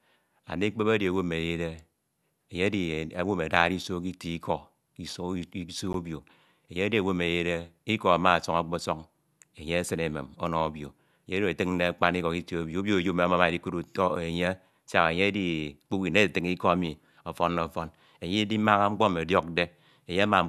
Andikpep edi owu emi edide enye ada isi k'itie iko k'isi ebi, iko ama ọsọñ ọkpọsọñ enye esin emem ono ebi enye edi owu emi atiñde akpaniko k'etie ebi ebi enyeyem e siak enye edi, enye atatiñ iko emi afande fan idimaha mkpo emi ọdiọkde enye ama mkpo